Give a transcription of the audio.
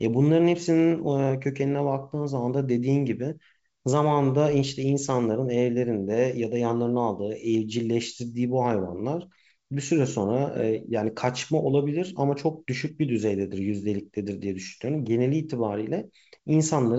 E bunların hepsinin e, kökenine baktığın zaman da dediğin gibi zamanda işte insanların evlerinde ya da yanlarına aldığı, evcilleştirdiği bu hayvanlar bir süre sonra e, yani kaçma olabilir ama çok düşük bir düzeydedir, yüzdeliktedir diye düşünüyorum. Geneli itibariyle insanların